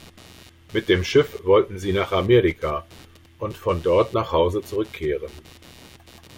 Mit dem Schiff wollten sie nach Amerika und von dort nach Hause zurückkehren.